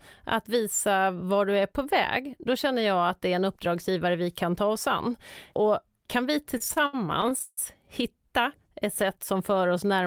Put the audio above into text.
att visa var du är på väg, då känner jag att det är en uppdragsgivare vi kan ta oss an. Och kan vi tillsammans hitta ett sätt som för oss